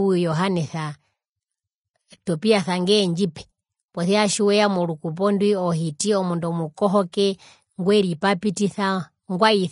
johanesa tobiasa ngendjipe posia tjiweya morukupo ndwi ohiti omundu omukohoke ngweripapitisa ngwaisa